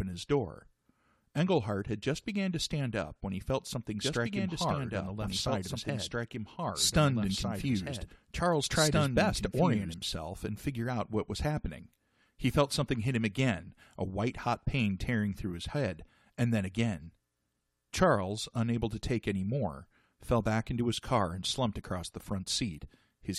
his door. Englehart had just began to stand up when he felt something strike him hard on the left side of his head. Stunned and confused, Charles tried his best to orient himself and figure out what was happening. He felt something hit him again, a white hot pain tearing through his head, and then again. Charles, unable to take any more, fell back into his car and slumped across the front seat, his